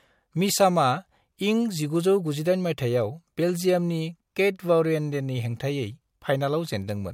मिचामा इं 1998 माइथायाव बेल्जियामनि कैटबावरिएन्डेननि हेंथायै फाइनालाव जेनदोंमोन।